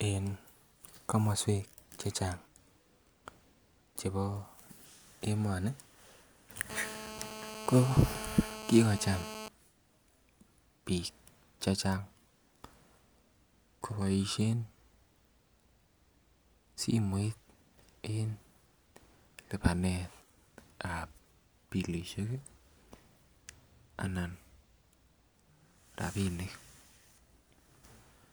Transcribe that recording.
En komoswek chechang chebo emoni ko kikocham biik chechang koboisien simoit en lipanet ab bilisiek ih anan rapinik